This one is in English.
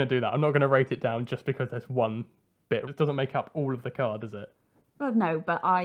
to do that. I'm not going to rate it down just because there's one bit it doesn't make up all of the car, does it? Well, no, but I